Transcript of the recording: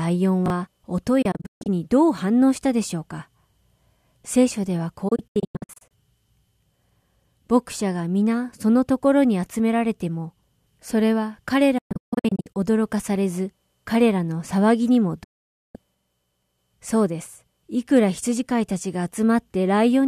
ライオンは音や武器にどう反応したでしょうか聖書ではこう言っています。牧者が皆そのところに集められても、それは彼らの声に驚かされず、彼らの騒ぎにも動い。そうです。いくら羊飼いたちが集まってライオン